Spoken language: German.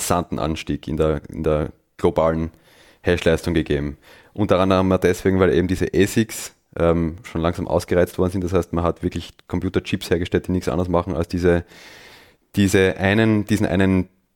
rasanten Anstieg in der, in der globalen Hash-Leistung gegeben. Unter anderem deswegen, weil eben diese ASICs ähm, schon langsam ausgereizt worden sind. Das heißt, man hat wirklich Computerchips hergestellt, die nichts anderes machen als diese, diese einen, diesen einen